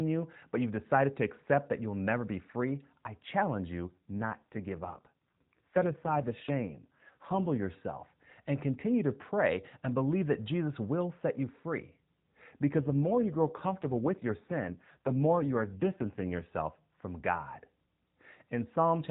in you, but you've decided to accept that you'll never be free, I challenge you not to give up. Set aside the shame, humble yourself, and continue to pray and believe that Jesus will set you free. Because the more you grow comfortable with your sin, the more you are distancing yourself from God. In Psalm